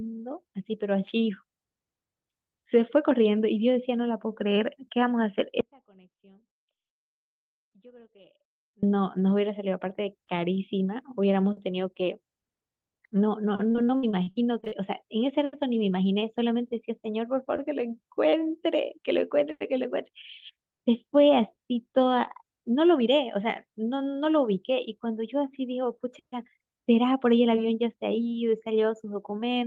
así, pero así, se fue corriendo, y yo decía, no la puedo creer, ¿qué vamos a hacer? Esa no nos hubiera salido aparte carísima, hubiéramos tenido que, no, no, no, no me imagino que, o sea, en ese rato ni me imaginé, solamente decía, Señor, por favor, que lo encuentre, que lo encuentre, que lo encuentre. Se fue así toda, no lo miré, o sea, no, no lo ubiqué. Y cuando yo así digo, pucha, será por ahí el avión ya se ha ido y se ha llevado sus documentos,